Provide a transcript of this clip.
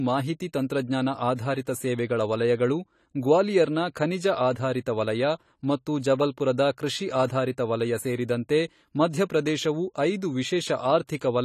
ಮಾಹಿತಿ ತಂತ್ರಜ್ಞಾನ ಆಧಾರಿತ ಸೇವೆಗಳ ವಲಯಗಳು, ಗ್ವಾಲಿಯರ್ನ ಖನಿಜ ಆಧಾರಿತ ವಲಯ, ಮತ್ತು ಜಬಲ್ಪುರದ ಕೃಷಿ ಆಧಾರಿತ ವಲಯ ಸೇರಿದಂತೆ ಮಧ್ಯಪ್ರದೇಶವು ಐದು ವಿಶೇಷ ಆರ್ಥಿಕ